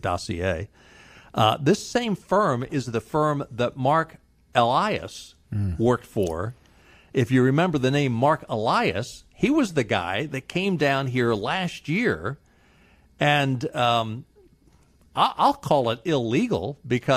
dossier. Uh, this same firm is the firm that Marc Elias mm. worked for. If you remember the name Marc Elias, he was the guy that came down here last year and um, I'll call it illegal because